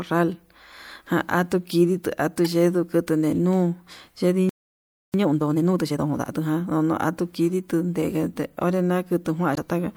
corral, jan atuu kiditu atuu yendu tunenu yendi ñon ndonenutu xhendu undatu ján nono atu kidi ndude kenre odenu tu kuan kata'a